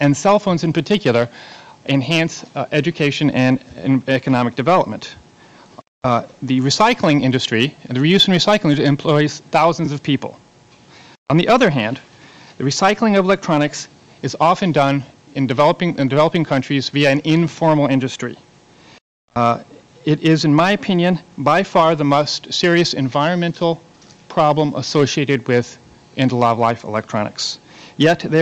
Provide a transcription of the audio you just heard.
and cell phones, in particular, enhance uh, education and, and, economic development. Uh, the recycling industry, the reuse and recycling industry, employs thousands of people. On the other hand, the recycling of electronics is often done in developing, in developing countries via an informal industry. Uh, it is, in my opinion, by far the most serious environmental problem associated with end-of-life electronics. Yet there